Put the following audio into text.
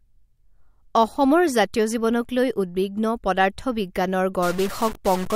অসমৰ জাতীয় জীৱনক লৈ উদ্বিগ্ন পদাৰ্থবিজ্ঞানৰ গৰৱেষক পংকজ